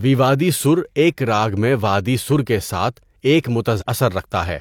ویوادی سُر ایک راگ میں وادی سُر کے ساتھ ایک متضاد اثر رکھتا ہے۔